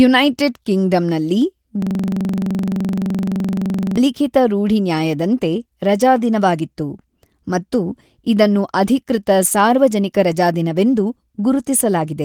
United ಕಿಂಗ್ಡಮ್‌ನಲ್ಲಿ, ಅಲಿಖಿತ ರೂಢಿನ್ಯಾಯದಂತೆ ರಜಾದಿನವಾಗಿತ್ತು ಮತ್ತು ಇದನ್ನು ಅಧಿಕೃತ ಸಾರ್ವಜನಿಕ ರಜಾದಿನವೆಂದು ಗುರುತಿಸಲಾಗಿದೆ.